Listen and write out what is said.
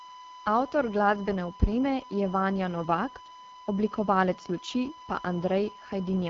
Avtor glasbene opreme je Vanja Novak, oblikovalec luči pa Andrej Hajdinjak.